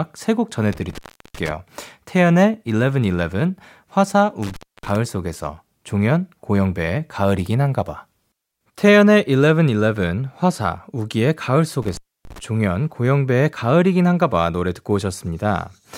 세 곡 전해드리도록 할게요. 태연의 1111, 화사 가을 속에서, 종현 고영배의 가을이긴 한가 봐. 태연의 1111, 화사 우기의 가을 속에서, 종현 고영배의 가을이긴 한가 봐 노래 듣고 오셨습니다.